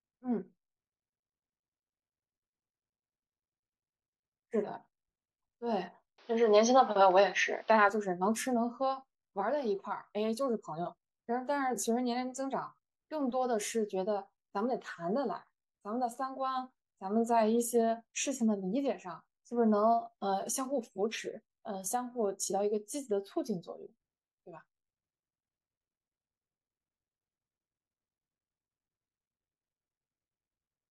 嗯，是的。对，就是年轻的朋友，我也是，大家就是能吃能喝，玩儿在一块儿，哎，就是朋友。然后，但是随着年龄增长，更多的是觉得咱们得谈得来，咱们的三观，咱们在一些事情的理解上，是不是能呃相互扶持，呃相互起到一个积极的促进作用，对吧？